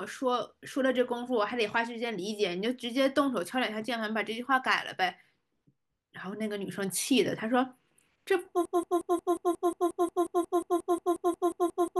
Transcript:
说说了这功夫，我还得花时间理解，你就直接动手敲两下键盘把这句话改了呗。然后那个女生气的，她说：“这部